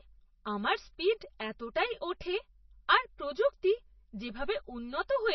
আমার স্পিড এতটাই ওঠে আর প্রযুক্তি যেভাবে উন্নত